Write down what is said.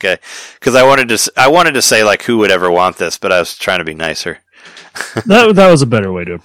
"Okay," because I wanted to. I wanted to say like, "Who would ever want this?" But I was trying to be nicer. that that was a better way to approach